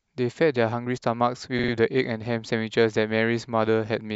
they fed their hungry stomachs with the egg and ham sandwiches that Mary's mother had made